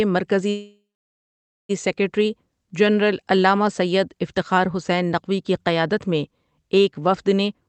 مرکزی secretary general Allama Syed Iftikhar Hussain Naqvi کی قیادت میں ایک وفد نے